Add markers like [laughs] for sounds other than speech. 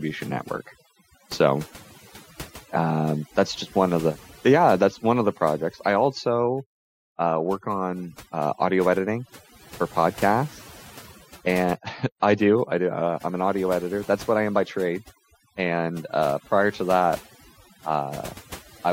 network. So um, that's just one of the yeah, that's one of the projects. I also uh, work on uh, audio editing for podcasts, and [laughs] I do, I do. Uh, I'm an audio editor. That's what I am by trade. And uh, prior to that, uh, I